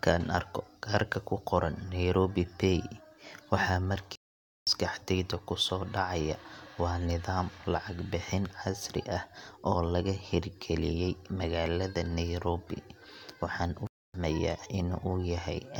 Markaan arko kaarka ku qoran Nairobi Pay waxa markiiba maskaxdayda ku soo dhacaya waa nidaam lacag bixin casri ah oo laga hirgeliyey magaalada Nairobi. Waxaan u fahmayaa in uu yahay